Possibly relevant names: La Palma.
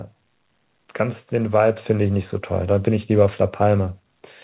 ganz den Vibe finde ich nicht so toll. Da bin ich lieber auf La Palma.